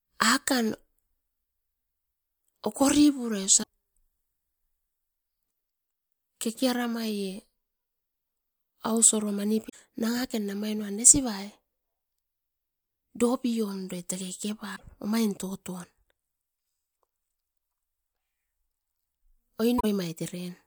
akan okoripurai osaran kekearamaie aus oro manipipait nangaken namai no nesivai dopiom doit era kekapaoi oamin toton oinom puromait eren.